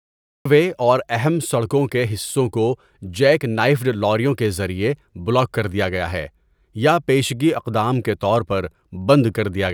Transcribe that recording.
وے اور اہم سڑکوں کے حصوں کو جیک نائفڈ لاریوں کے ذریعے بلاک کر دیا گیا ہے یا پیشگی اقدام کے طور پر بند کر دیا